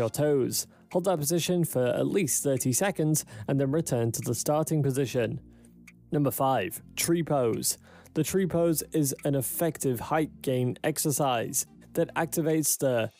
your toes. Hold that position for at least 30 seconds and then return to the starting position. Number 5. Tree Pose. The tree pose is an effective height gain exercise that activates the